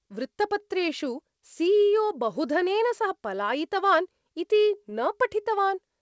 वृत्तपत्रेषु C E O बहुधनेन सह पलायितवान् इति न पठितवान्।